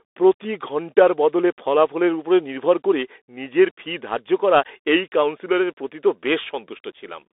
প্রতি ঘণ্টার বদলে ফলাফলের উপরে নির্ভর করে নিজের ফি ধার্য করা এই কাউন্সেলরের প্রতি তো বেশ সন্তুষ্ট ছিলাম।